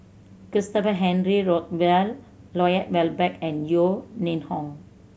Christopher Henry Rothwell Lloyd Valberg and Yeo Ning Hong